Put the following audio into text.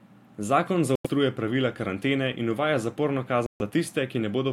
Zakon zaostruje pravila karantene in uvaja zaporno kazen za tiste, ki ne bodo